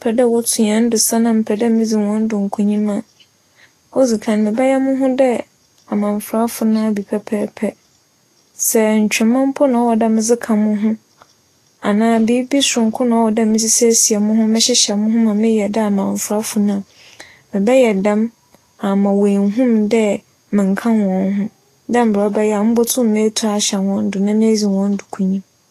pɛ dɛ wotu hɛn do sa na mepɛ dɛ midzi hͻn do nkonyim a, odzi kan mebɛyɛ moho dɛ amamfrafo no bi pɛpɛɛpɛ. Sɛ ntwema mpo na ͻwͻ dɛ medze ka moho anaa biribi soronko na ͻwͻ dɛ medze seisei moho mehyehyɛ moho ma meyɛ dɛ amamfrafo no a, mebɛyɛ dɛm amma woennhu me dɛ mennka hͻn ho dɛ mbrɛ ͻbɛyɛ a mobotum etu ahyɛ hͻn do na medzi hͻn do nkonyim.